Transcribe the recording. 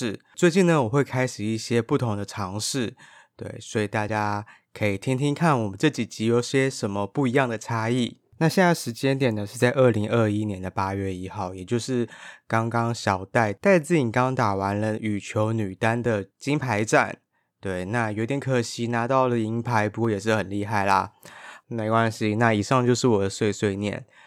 识。最近呢，我会开始一些不同的尝试，对，所以大家可以听听看我们这几集有些什么不一样的差异。那现在时间点呢是在二零二一年的八月一号，也就是刚刚小戴戴梓颖刚打完了羽球女单的金牌战，对，那有点可惜拿到了银牌，不过也是很厉害啦，没关系。那以上就是我的碎碎念。